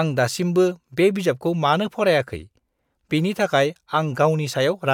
आं दासिमबो बे बिजाबखौ मानो फरायाखै, बेनि थाखाय आं गावनि सायाव